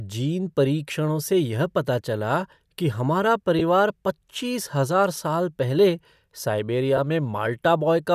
gene परीक्षणों से यह पता चला कि हमारा परिवार पच्चीस हजार साल पहले साइबेरिया में माल्टा बॉय का